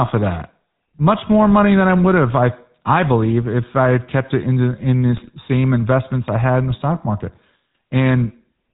off of that. Much more money than I would have. I I believe if I had kept it in in this same investments I had in the stock market, and